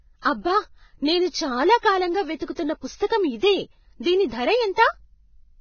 అబ్బ! నేను చాలా కాలంగా వెతుకుతున్న పుస్తకం ఇదే. దీని ధర ఎంత?